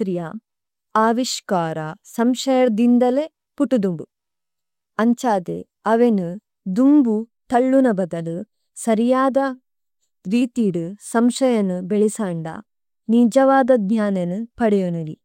ആവിഷകാര സമഷയരദിംദലഇ പടിദംഗ। അംചാദി ആവിന ദംഗം തളണബധനി സരിയാദ രിതിഡി സമഷയരനം ബളിസാംഡാ നിംജവാദ ധിയാനനം പഡിയനം।